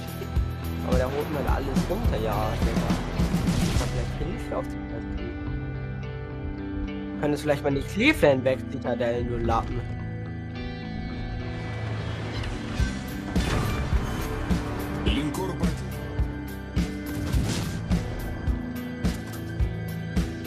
Aber da holt man alles runter, ja. Ich hab vielleicht Hilfe auf dem können es vielleicht mal die Cleveland wegzitadellen, du Lappen.